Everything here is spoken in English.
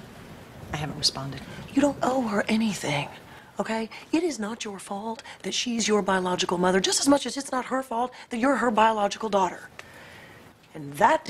I haven't responded. You don't owe her anything, okay? It is not your fault that she's your biological mother, just as much as it's not her fault that you're her biological daughter. And that